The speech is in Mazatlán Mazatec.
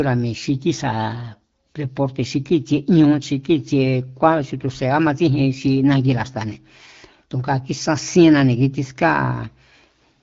tsúra̱ mi̱e̱ xi kísa̱ deporte̱ xi kíi̱tsie ñú, xi kíi̱tsie kúán xi tu̱se̱ kámatsíjien xi nangira̱ xta̱ne̱ tu̱ngaa̱ kisasiennane̱ kitsískáa,